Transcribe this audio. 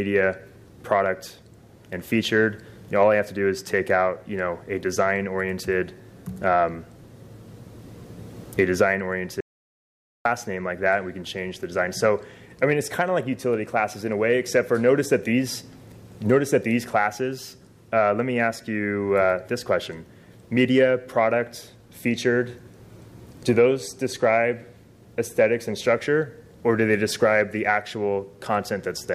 media, product, and featured. You know, all I have to do is take out, you know, a design-oriented, um, a design-oriented class name like that, and we can change the design. So, I mean, it's kind of like utility classes in a way, except for notice that these, notice that these classes uh, let me ask you uh, this question. Media, product, featured, do those describe aesthetics and structure, or do they describe the actual content that's